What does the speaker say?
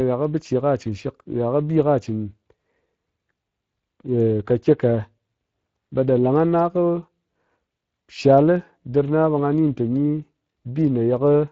ha kɨ biche ka chin shik- ha kɨ bi ka chin kake ka, ɓe ɗa langhan a'ko kɨ shal li ɗirna ɓe ngha ni tani gyi bi ye